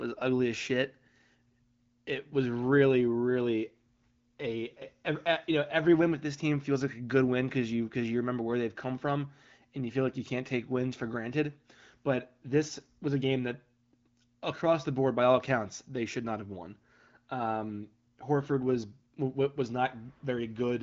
was ugly as shit, it was really, really a, a, a you know every win with this team feels like a good win because you because you remember where they've come from, and you feel like you can't take wins for granted. But this was a game that, across the board, by all accounts, they should not have won. Um, Horford was was not very good.